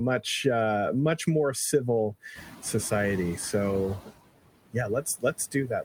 much, uh, much more civil society. So, yeah, let's let's do that. Let's